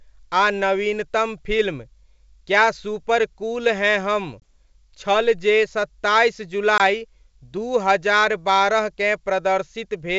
आ नवीनतम film 'Kya super cool Hain Hum' छल जे सत्ताइस जुलाई दू हजार बारहकें प्रदर्शित